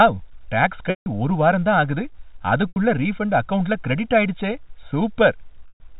Wow! Tax ஒரு வாரம் தான் ஆகுது! அதுக்குள்ள ரீஃபண்ட் அக்கவுண்ட்ல கிரெடிட் ஆயிடுச்சே! சூப்பர்